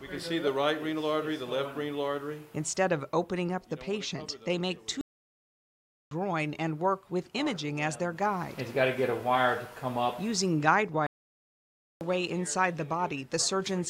We can see the right renal artery, the left renal artery. Instead of opening up the patient, they make two groin and work with imaging as their guide. It's got to get a wire to come up. Using guide wires way inside the body, the surgeons